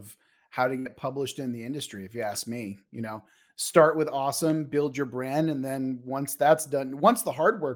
how to get published in the industry, if you ask me. You know, start with awesome, build your brand, and then once that's done, once the hard work's